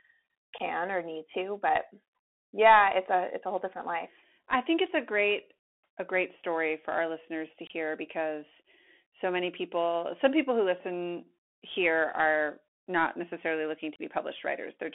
can or need to but yeah it's a it's a whole different life i think it's a great a great story for our listeners to hear because so many people some people who listen here are not necessarily looking to be published writers. They're